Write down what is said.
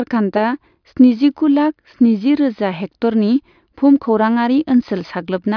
झारखान्डआ स्निजिगुलाख स्निजिरोजा हेक्टरनि भुमखौराङारि ओनसोल साग्लोबना